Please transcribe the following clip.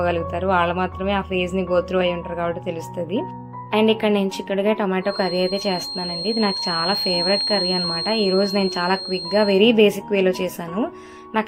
అవ్వగలుగుతారు వాళ్ళు మాత్రమే ఆ ఫేజ్ని గోత్రూ అయి ఉంటారు కాబట్టి తెలుస్తుంది అండ్ ఇక్కడ నేను చిక్కుడుగా టమాటో కర్రీ అయితే చేస్తున్నానండి ఇది నాకు చాలా ఫేవరెట్ కర్రీ అనమాట ఈరోజు నేను చాలా క్విక్గా వెరీ బేసిక్ వేలో చేశాను